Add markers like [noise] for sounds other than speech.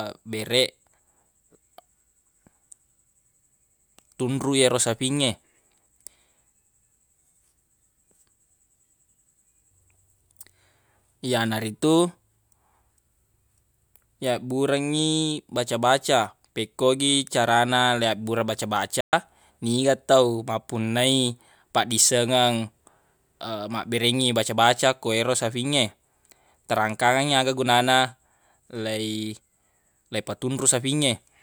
[hesitation] bereq [hesitation] tunruq yero safingnge [hesitation] yanaritu yabburengngi baca-baca pekko gi carana leabbureng baca-baca niga tau mappunnai paddissengngeng [hesitation] mabberengngi baca-baca koero safingnge terangkangengngi aga gunana lei- leipatunruq safingnge